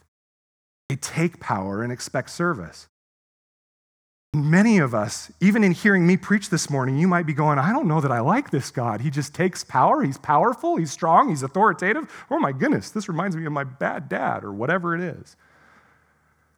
They take power and expect service. And many of us, even in hearing me preach this morning, you might be going, I don't know that I like this God. He just takes power. He's powerful. He's strong. He's authoritative. Oh my goodness, this reminds me of my bad dad or whatever it is.